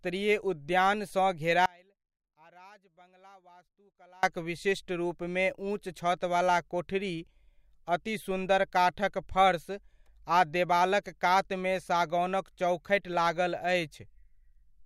उद्यानसँ घेरायल विशिष्ट रूपमे ऊँच छतवला कोठरी, अति सुन्दर काठक फर्सआ देबालक कातमे सागौनक चौखटि लागल अछि।